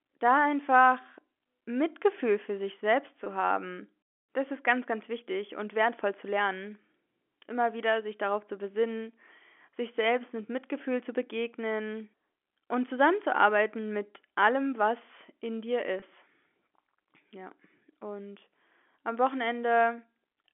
da einfach Mitgefühl für sich selbst zu haben. Das ist ganz, ganz wichtig und wertvoll zu lernen. Immer wieder sich darauf zu besinnen, sich selbst mit Mitgefühl zu begegnen und zusammenzuarbeiten mit allem, was in dir ist. Ja, und am Wochenende